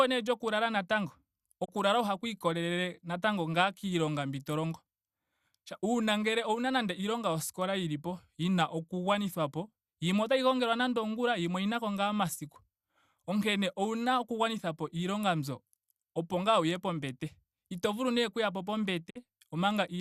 nee lyoku lala natango. Okulala ohaku ikolelele neekiilonga mbi to longo. Uuna ngele ouna nando iilonga yoskola yilipo yina oku gwanithapo yimwe otayi gongelwa nando ongula. yimwe oyina ko ngaa omasiku. onkene ouna oku gwanithapo iilonga mbyoopo ngaa wuy pombete. Ito vulu nee okuyapo pombete omanga